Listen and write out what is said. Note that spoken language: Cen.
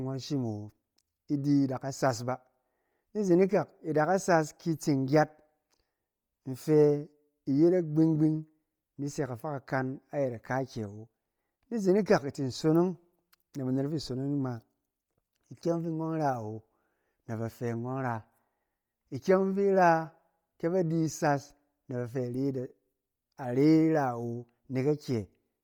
nghɔn shim awo, idi idaka sas ba. Ni izen ikak id aka so ski itseng gyad. Nfɛ iyet agbing gbing ni isɛ kafa kakan ayɛt a kakyɛ awo. Ni izen ikak na banet ti isonong yin ngma ikyɛng agbɔn ra awo na ba fɛ nghɔn ra, ikyɛng fi ira kɛ ba di isas na ba fɛ are da, are ra awo nek akyɛ